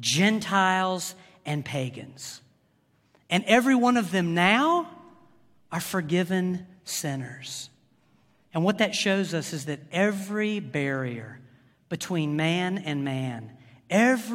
Gentiles, and pagans. And every one of them now are forgiven sinners. And what that shows us is that every barrier between man and man, every